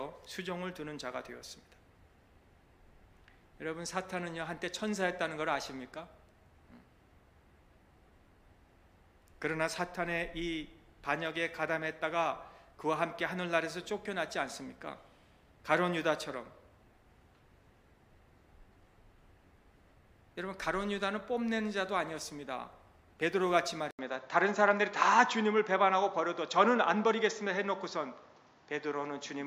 수종을 두는 자가 되었습니다. 여러분 사탄은요 한때 천사였다는 걸 아십니까? 그러나 사탄의 이 반역에 가담했다가 그와 함께 하늘나라에서 쫓겨났지 않습니까? 가론 유다처럼 여러분 가론 유다는 뽐내는 자도 아니었습니다. 베드로 같이 말입니다. 다른 사람들이 다 주님을 배반하고 버려도 저는 안 버리겠습니다 해놓고선 베드로는 주님을